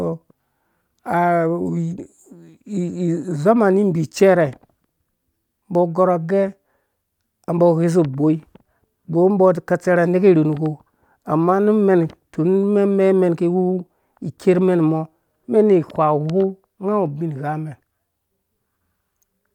awu uzamani mbi icɛrɛ umbɔ agɔr agɛ umbɔ aghɛshu uboi bɔr umbɔ akatsɛrha aneka irhum uwou amenu umen tun umen men iki iwu ikermɛn umɔ umen ini ihwa uwou unga awu ubinghamɛn